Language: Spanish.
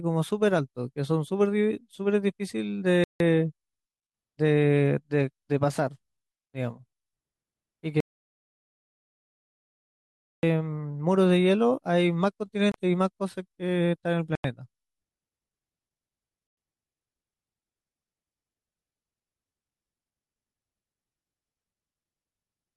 como súper alto, que son súper di- súper difícil de, de, de, de pasar, digamos. Y que eh, muros de hielo, hay más continentes y más cosas que están en el planeta.